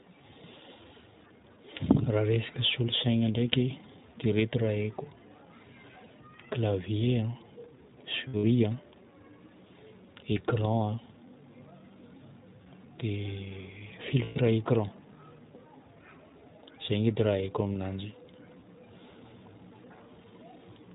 Raha resaka solosaina ndraiky dia ireto raha haiko: clavier, souris, écran, dia filtre écran. Zegny edy raha haiko aminanjy igny.